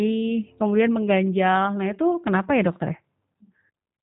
perih, kemudian mengganjal. Nah, itu kenapa ya, dokter ya?